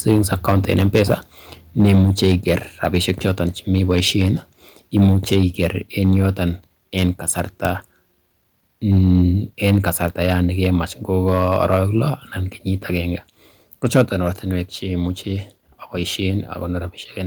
savings account en M-Pesa neimuche iger rabishek choton chemeboisien, imuche iker en yoton en kasarta nekemach, ngo ko arawek lo anan kenyit age. Ko choton ortinwek che mauche agonoren rabishek en